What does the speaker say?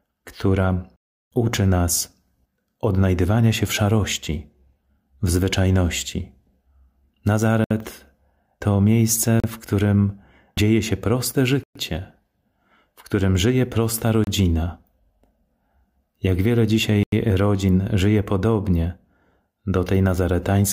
która uczy nas odnajdywania się w szarości, w zwyczajności. Nazaret to miejsce, w którym dzieje się proste życie, w którym żyje prosta rodzina. Jak wiele dzisiaj rodzin żyje podobnie do tej nazaretańskiej